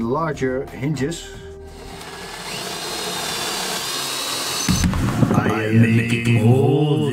larger hinges. I am making holes